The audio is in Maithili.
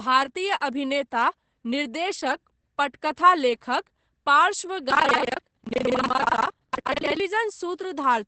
भारतीय अभिनेता, निर्देशक, पटकथा लेखक, पार्श्व गायक, निर्माता आ टेलीविजन सूत्रधार